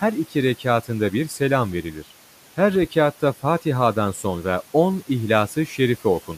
her iki rekatında bir selam verilir. Her rekatta Fatiha'dan sonra 10 İhlas-ı Şerife okunur.